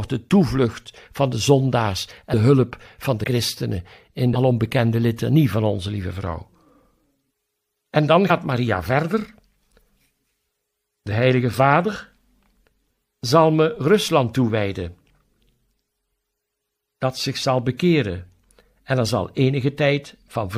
de toevlucht van de zondaars en de hulp van de christenen in alombekende litanie van onze lieve vrouw. En dan gaat Maria verder. De Heilige Vader zal me Rusland toewijden, dat zich zal bekeren, en er zal enige tijd van